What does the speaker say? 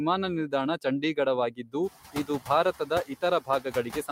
ವಿಮಾನ ನಿಲ್ದಾಣ ಚಂಡೀಗಢವಾಗಿದ್ದು, ಇದು ಭಾರತದ ಇತರ ಭಾಗಗಳಿಗೆ ಸಂಪರ್ಕ